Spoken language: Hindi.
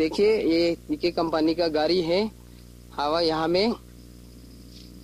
देखिए ये टीके कंपनी का गाड़ी है हवा यहाँ में